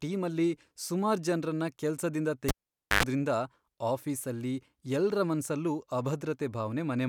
ಟೀಮಲ್ಲಿ ಸುಮಾರ್ ಜನ್ರನ್ನ ಕೆಲ್ಸದಿಂದ ಇರೋದ್ರಿಂದ ಆಫೀಸಲ್ಲಿ ಎಲ್ರ ಮನ್ಸಲ್ಲೂ ಅಭದ್ರತೆ ಭಾವ್ನೆ